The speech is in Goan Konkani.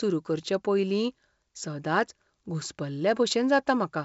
सुरू करचे पयलीं सदांच घुसपल्लेभशेन जाता म्हाका.